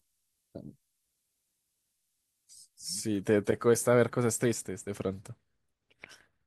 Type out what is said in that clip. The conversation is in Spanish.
sí, te, te cuesta ver cosas tristes de pronto.